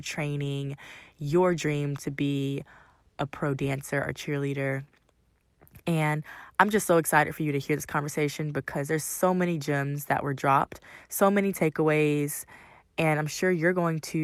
training, your dream to be a pro dancer or cheerleader. And I'm just so excited for you to hear this conversation because there's so many gems that were dropped, so many takeaways, and I'm sure you're going